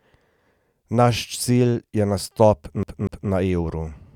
Naš cilj je nastop na euru.